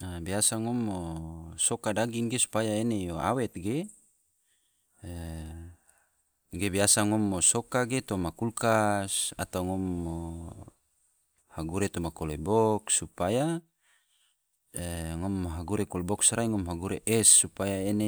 Biasa ngom mo soka daging supaya mo awet ge, ge biasa ngom mo soka ge toma kulkas, atau ngom mo hagure toma koobox, supaya ngom hagure kalabox rai ngom hagure es supaya ene